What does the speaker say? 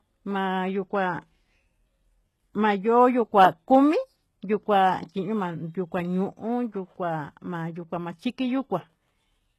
mayuu kua mayoyo kuá komi yuu kuá ima'a yukua ño'o yuu kua mayuka machí kiyukua